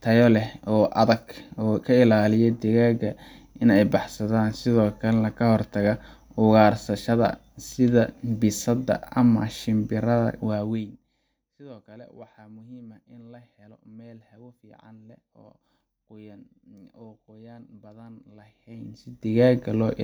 tayo leh oo adag oo ka ilaaliya digaaga in ay baxsadaan iyo sidoo kale ka hortaga ugaarsadayaasha sida bisadaha ama shinbiraha waaweyn. Sidoo kale, waxaa muhiim ah in la helo meel hawo fiican leh oo aan qoyaan badan lahayn si digaaga loo